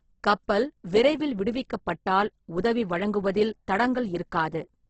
கப்பல் விரைவில் விடுவிக்கப்பட்டால், உதவி வழங்குவதில் தடங்கல் இருக்காது.